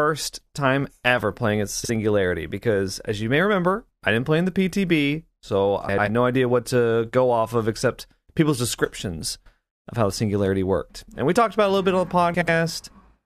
first time ever playing at Singularity because, as you may remember, I didn't play in the PTB, so I had no idea what to go off of except people's descriptions of how the Singularity worked. And we talked about a little bit on the podcast.